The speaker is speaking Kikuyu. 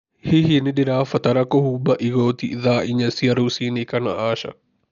Hihi nĩ ndĩrabatara kũhumba igoti thaa inya cia rũcinĩ kana aca?